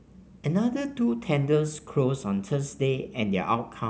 another two tenders closed on Thursday and their outcome